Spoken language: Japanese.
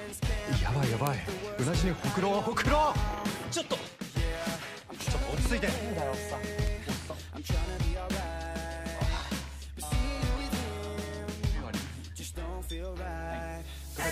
やばいやばいやばいうなじにほくろはほくろちょっとちょっと落ち着いてんだよおっさん feel right.